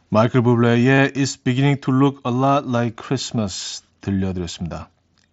마이클 부블레의 It's beginning to look a lot like Christmas 들려드렸습니다.